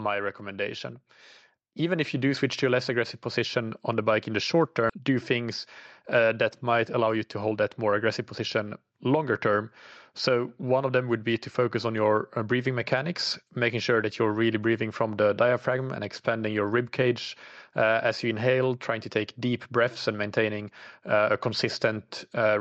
my recommendation even if you do switch to a less aggressive position on the bike in the short term, do things uh, that might allow you to hold that more aggressive position longer term. So, one of them would be to focus on your uh, breathing mechanics, making sure that you're really breathing from the diaphragm and expanding your rib cage uh, as you inhale, trying to take deep breaths and maintaining uh, a consistent uh,